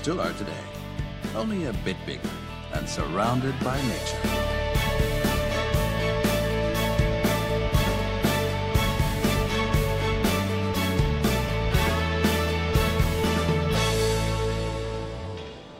still are today, only a bit bigger and surrounded by nature.